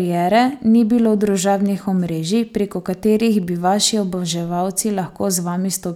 kariere, ni bilo družabnih omrežij, preko katerih bi vaši oboževalci lahko z vami